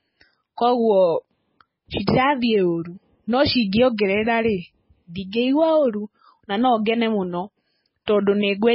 koguo citirathiĩ ũru, no cingĩongerera-rĩ, ndĩngĩigua ũrũ na nongene mũno, tondũ nĩngũendia